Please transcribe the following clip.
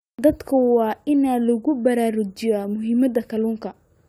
Dadka waa in lagu baraarujiyaa muhiimadda kalluunka.